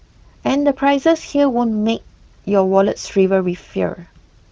and the prices here won't make your wallet shrivel with fear